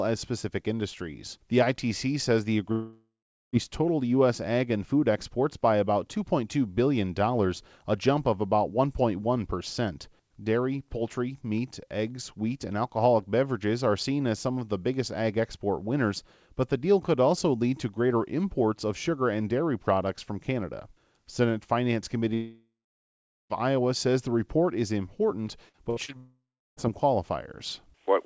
as specific industries. The ITC says the agreement total U.S. ag and food exports by about $2.2 billion, a jump of about 1.1%. Dairy, poultry, meat, eggs, wheat, and alcoholic beverages are seen as some of the biggest ag export winners, but the deal could also lead to greater imports of sugar and dairy products from Canada. Senate Finance Committee Iowa says the report is important but should some qualifiers. What